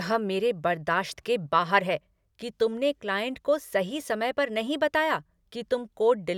यह मेरे बर्दाश्त के बाहर है कि तुमने क्लाइंट को सही समय पर नहीं बताया कि तुम कोड